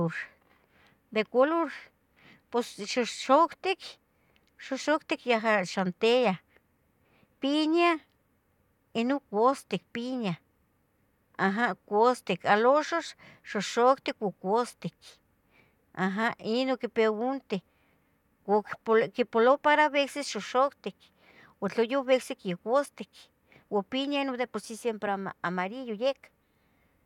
de colur, pos xoxoctic, xoxocti yaha xantiah, piña ino custic piña custic, aloxox xoxoctic u custic, aha ino quipia unteh, quipoloba para bicsis xoxoctic ua tla yobicsic ya custic, ua piña no de por si siempre ama, amarillo yec,